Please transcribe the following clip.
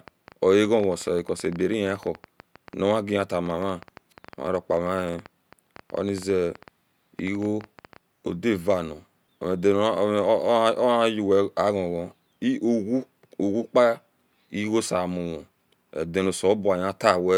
oa ghon ghon se because aberiyao nimagatamave omiopamini onzard e igoju odi ani ohiyewe a eghon ghon uwopa iguo semun edanoselebua hetawe